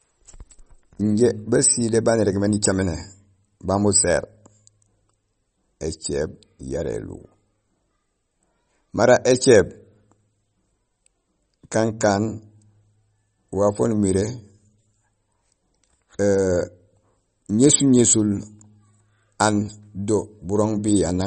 Injé basilé baan irégmé nicaméné baan buséér écééb yara éluw. Mara écééb kakaan waaf waan umiré ŋésul ŋésul aan do burooŋ biya nan,g